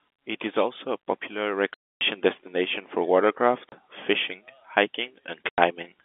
It is also a popular recreation destination for watercraft, fishing, hiking, and climbing.